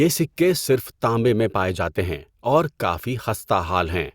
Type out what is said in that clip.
سکے صرف تانبے میں پائے جاتے ہیں اور کافی خستہ حال ہیں۔